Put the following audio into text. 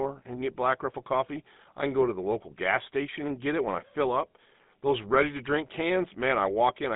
store and get Black Rifle coffee. I can go to the local gas station and get it when I fill up. Those ready to drink cans, man, I walk in, I